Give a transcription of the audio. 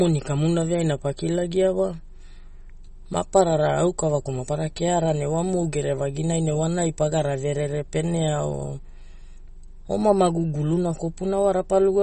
kamuna veaina pakilagia wa maparara aukavaku mapara keara ne wamou gerevaginai ne wanai pagara verere pene ao oma maguguluna kopuna wa rapalugalugana